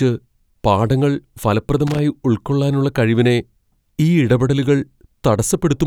പാഠങ്ങൾ ഫലപ്രദമായി ഉൾക്കൊള്ളാനുള്ള കഴിവിനെ ഈ ഇടപെടലുകൾ തടസ്സപ്പെടുത്തുമോന്നാ.